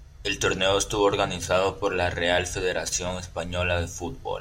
El torneo estuvo organizado por la Real Federación Española de Fútbol.